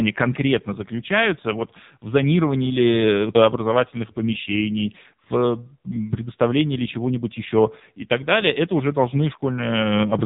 конкретно заключаются? Вот в зонировании или образовательных помещений, в предоставлении или чего-нибудь еще и так так далее, это уже должны школьная э,